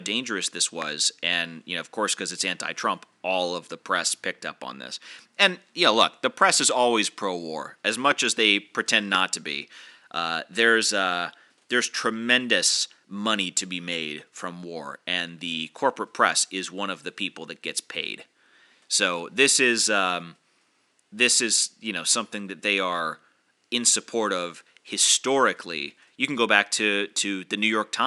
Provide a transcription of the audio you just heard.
dangerous this was. And, you know, of course, because it's anti Trump, all of the press picked up on this. And, you know, look, the press is always pro war, as much as they pretend not to be. Uh, there's, uh, there's tremendous money to be made from war, and the corporate press is one of the people that gets paid. So this is um, this is you know something that they are in support of historically. You can go back to to the New York